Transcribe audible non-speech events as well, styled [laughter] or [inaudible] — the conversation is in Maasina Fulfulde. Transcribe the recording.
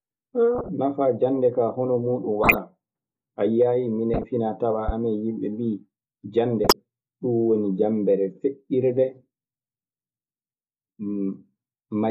[hesitation] nafaa jannde kaa hono muuɗun walaa. A yiyaayi minen finaa tawaa amen yimɓe mbii, jannde ɗun woni jambere feƴƴirde